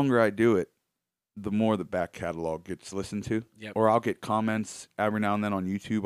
I do it, the more the back catalog gets listened to. Yep. Or I'll get comments every now and then on YouTube